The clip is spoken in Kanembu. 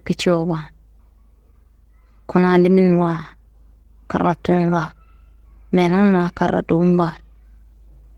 kiciwo baa, kuna liminwa karratu n baa, menunwa karratu n baa.